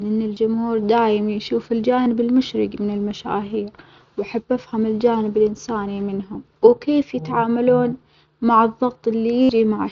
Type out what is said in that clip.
إن الجمهور دايم يشوف الجانب المشرج من المشاهير وأحب أفهم الجانب الإنساني منهم، وكيف يتعاملون مع الظغط اللي يجي مع